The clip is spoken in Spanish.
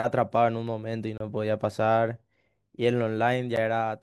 atrapado en un momento y no podía pasar. Y el online ya era